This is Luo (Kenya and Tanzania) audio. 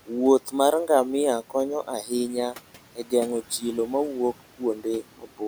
wuoth mar ngamia konyo ahinya e geng'o chilo mawuok kuonde maboyo.